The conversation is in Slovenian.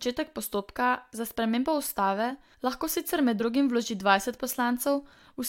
začetek postopka za spremembo ustave lahko sicer med drugim vloži dvajset poslancev,